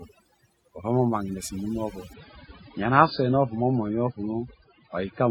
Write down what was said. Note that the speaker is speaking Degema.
ovo mo mahinesi inum movu oyanu aswey nu ovu momon nwi ovu nu oyika